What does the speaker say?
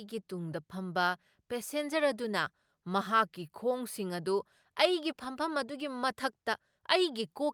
ꯑꯩꯒꯤ ꯇꯨꯡꯗ ꯐꯝꯕ ꯄꯦꯁꯦꯟꯖꯔ ꯑꯗꯨꯅ ꯃꯍꯥꯛꯀꯤ ꯈꯣꯡꯁꯤꯡ ꯑꯗꯨ ꯑꯩꯒꯤ ꯐꯝꯐꯝ ꯑꯗꯨꯒꯤ ꯃꯊꯛꯇ ꯑꯩꯒꯤ ꯀꯣꯛꯀꯤ